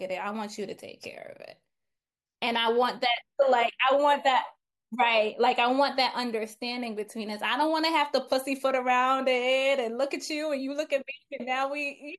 at it. I want you to take care of it. And I want that like I want that right. Like I want that understanding between us. I don't want to have to pussyfoot around it and look at you and you look at me and now we,